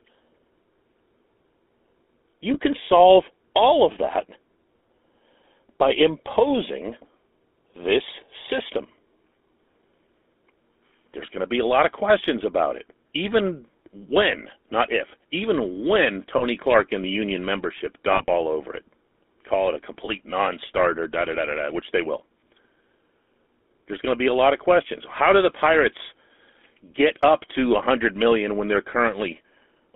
You can solve all of that by imposing this system. There's going to be a lot of questions about it. Even when, not if, even when Tony Clark and the union membership dump all over it, call it a complete non starter, da da da da da, which they will. There's going to be a lot of questions. How do the Pirates get up to 100 million when they're currently